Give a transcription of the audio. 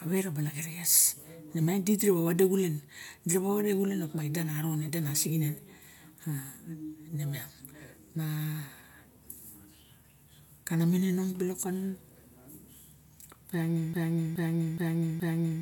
kawe ra bala xerexes miang dira ba wade xulen diraba wade xulen ida now ida rasixinen kana mininong bilok kanung